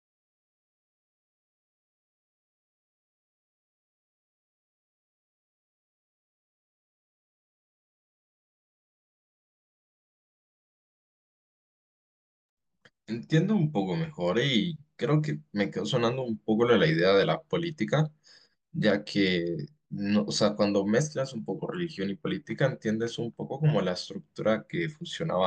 Entiendo un poco mejor y creo que me quedó sonando un poco la la idea de la política, ya que, no, o sea, cuando mezclas un poco religión y política, entiendes un poco como la estructura que funcionaba